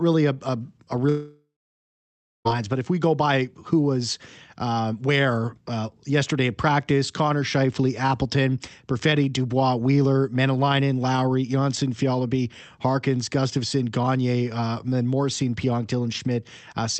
really a, a, a really lines. But if we go by who was uh, where uh, yesterday at practice, Connor Scheifele, Appleton, Perfetti, Dubois, Wheeler, Maenalanen, Lowry, Jonsson, Fjallby, Harkins, Gustafsson, Gagner, uh, and then Morrissey, Pionk, Dylan Schmidt, uh,